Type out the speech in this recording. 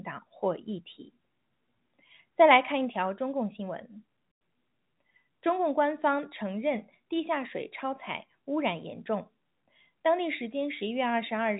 党或议题。再来看一条中共新闻：中共官方承认地下水超采污染严重。当地时间十一月二十二